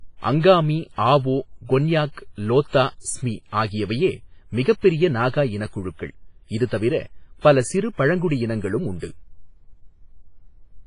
அங்காமி, ஆவோ, கொன்யாக், லோத்தா, ஸ்மி ஆகியவையே மிகப்பெரிய நாகா இனக்குழுக்கள், இது தவிர பல சிறு பழங்குடி இனங்களும் உள்ளன.